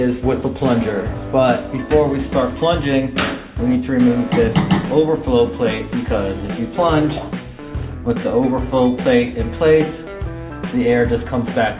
is with the plunger. But before we start plunging, we need to remove this overflow plate because if you plunge with the overflow plate in place, the air just comes back